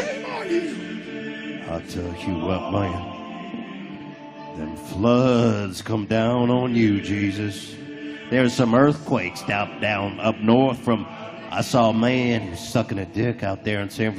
shame on you. I tell you what, man, them floods come down on you, Jesus. There's some earthquakes down, down up north from, I saw a man sucking a dick out there in San